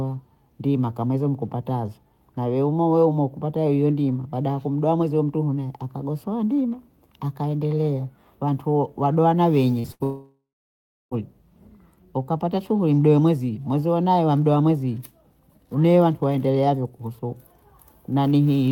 ndima kama hizo nkupatazo, nawe umo weumo kupata hiyo ndima badaha ya kumdoha mwezio mtuune akagosowa ndima akaendelea. wantu wadohana wenye siku ukapata shughuli mdohe mweziwe mweziwe naye amdohe mwezie, ne wantu waendeleavyo kuhusu nanihii